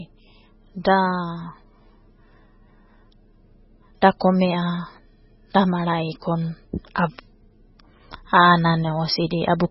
da komea, da marai, ko a'anana osidi abu